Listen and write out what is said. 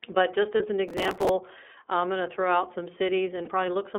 But just as an example, I'm going to throw out some cities and probably look some